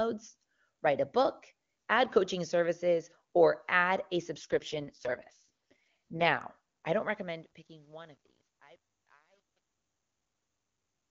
downloads, write a book, add coaching services, or add a subscription service. Now, I don't recommend picking one of these. I, I picture you picking